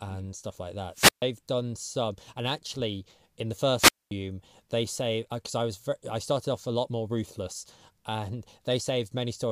and stuff like that. they've done some, and actually, in the first volume, they say because uh, I was I started off a lot more ruthless, and they saved many stories